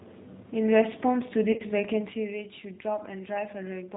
in response to this vacancy rates should drop and drive a rebound